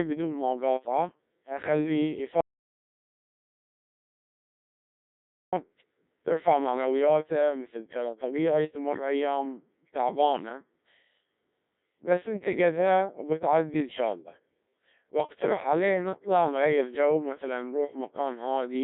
بدون ما أقاطعه، أخليه يفضفض كلمات ترفع معنوياته، مثل "ترا طبيعي تمر أيام تعبانة، بس إنت قدها وبتعدي إن شاء الله." وأقترح عليه نطلع نغير جو، مثلاً نروح مكان هادي